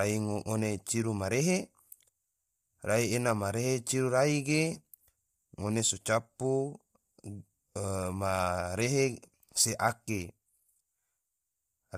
rai ngone ciru ma rehe, rai ena ma rehe ciru rai ge ngone so capu ma rehe se ake,